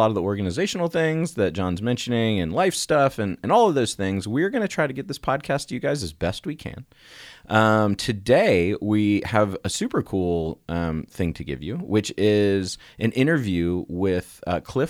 lot of the organizational things that John's mentioning and life stuff and, and all of those things, we're going to try to get this podcast to you guys as best we can. Um, today, we have a super cool um, thing to give you, which is an interview with uh, Cliff